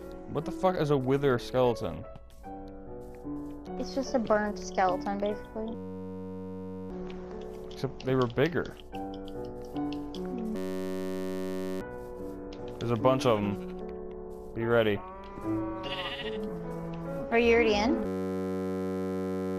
What the fuck is a wither skeleton? It's just a burnt skeleton, basically. Except they were bigger. There's a bunch of them. Be ready. Are you already in? to